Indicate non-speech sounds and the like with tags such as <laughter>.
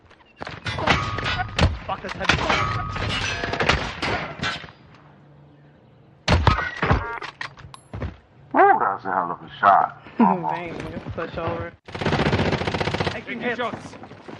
Fuck this heavy. That's a hell of a shot. <laughs> push over. Taking